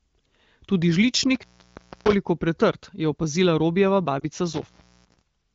Tudi žličnik nekoliko pretrd, je opazila Robijeva babica